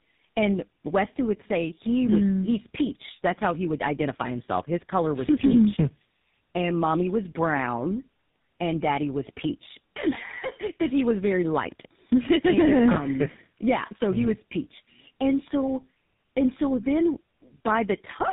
and weston would say he was mm. he's peach that's how he would identify himself his color was peach and mommy was brown and daddy was peach because he was very light and, um, yeah so he was peach and so and so then by the time